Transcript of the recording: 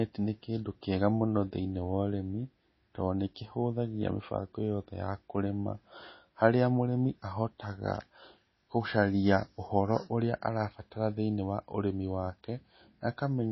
nĩ kĩndũ kĩega mũno thĩĩnĩ wa ũrĩmi, to nĩ kĩhũthagia mĩbango yothe ya kũrĩma, harĩa mũrĩmi ahotaga gũcaria ũhoro ũrĩa arabatara thĩinĩ wa ũrĩmi wake, akamenya